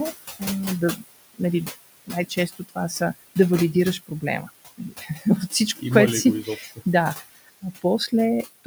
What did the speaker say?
а, да, нали, най-често това са да валидираш проблема. Нали, от всичко, Има което ли си... го изобщо? Да. А после